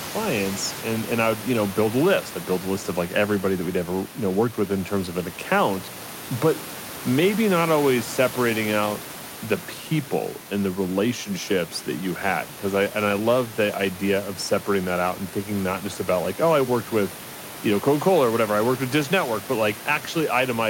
clients and and I would, you know, build a list. I'd build a list of like everybody that we'd ever, you know, worked with in terms of an account, but maybe not always separating out the people and the relationships that you had because i and i love the idea of separating that out and thinking not just about like oh i worked with you know coca-cola or whatever i worked with dish network but like actually itemizing